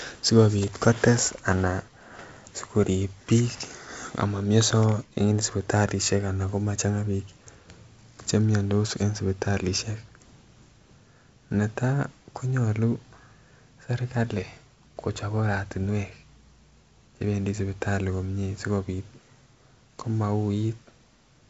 sikopit kotes anan sikorib bik amomioso en sipitalishek anan komachanga bik chemiondos en sipitalishek. Netai konyolu sirkali kochop oretunwek chependii sipitali sikopit komouit